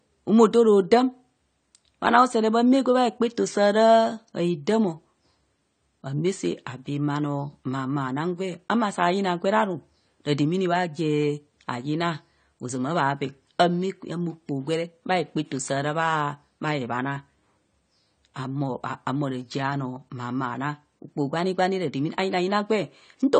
modorahodam bhanoo usere bha mạạ gwe bha hekpato saa ra haa edamo amaa see aiin bhanoo, maasa yina gwe re aru radaama bha gwe hayina azama bhaveng amạạ okpoho gwere bhahekpaoto saraa hekhana ahumo ragii anoo ma naa okpaho gwani gwani ayina yina gwe nto